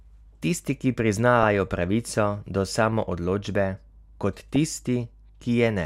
Tisti, ki priznavajo pravico do samoodločbe, kot tisti, ki je ne.